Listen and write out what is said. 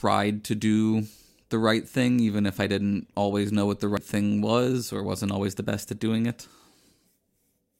tried to do the right thing, even if I didn't always know what the right thing was or wasn't always the best at doing it.